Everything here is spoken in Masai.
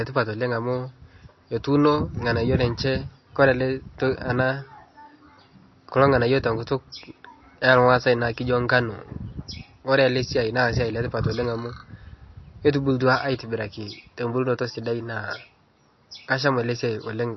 letipat oleng amu etuuno lganayio lenche ,ore kulo nganayio tenkutuk olmalai naa enkijo enkano. Ore ele siai naa esiai letipat oleng amu ketubulutua aitobiraki tembulunoto sidai naa kasham ele siai otaasa